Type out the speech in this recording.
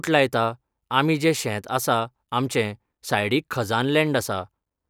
लायता आमी जें शेत आसा आमचें सायडीक खजान लँड आसा,